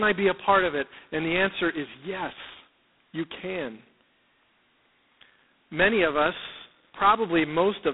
I be a part of it? And the answer is yes, you can. Many of us, probably most of